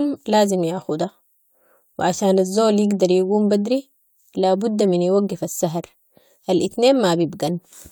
لازم ياخدها و عشان الزول يقدر يقوم بدري، لابد من يوقف السهر، الاتنين ما بيبقن.